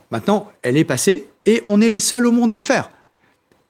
maintenant, elle est passée et on est les seuls au monde à le faire.